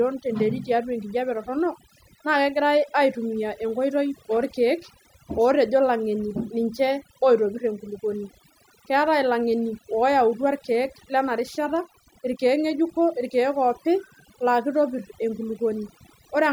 enterit tiatua enkijape torrono naa kegirai aitumia enkoitoi orkeek, ootejo lang'eni ninche oitobirr enkulukuoni. Keetai ilang'eni ooyautua irkeek lena rishata, irkeek ng'ejuko, irkeek oopi laa keitopirr enkulukuoni. Ore